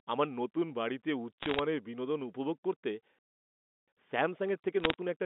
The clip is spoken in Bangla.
আমার নতুন বাড়িতে উচ্চমানের বিনোদন উপভোগ করতে স্যামসাংয়ের থেকে নতুন একটা